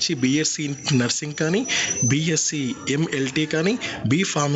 BSc nursing కానీ BSc MLT కానీ B pharmacy